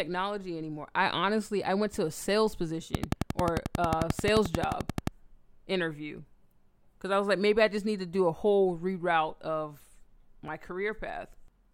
technology anymore. I honestly, I went to a sales position or a sales job interview because I was like, maybe I just need to do a whole reroute of my career path.